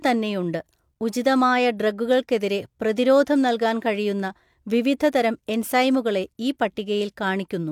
തന്നെയുണ്ട് ഉചിതമായ ഡ്രഗുകൾക്കെതിരെ പ്രതിരോധം നൽകാൻ കഴിയുന്ന വിവിധ തരം എൻസൈമുകളെ ഈ പട്ടികയിൽ കാണിക്കുന്നു.